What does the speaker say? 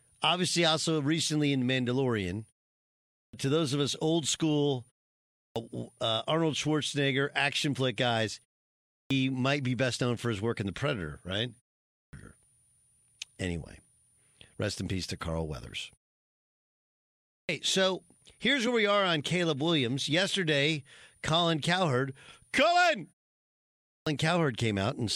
obviously also recently in Mandalorian, to those of us old school uh, Arnold Schwarzenegger action flick guys, he might be best known for his work in The Predator, right? Predator. Anyway, rest in peace to Carl Weathers. Okay, so here's where we are on Caleb Williams. Yesterday, Colin Cowherd. Colin! Colin Cowherd came out and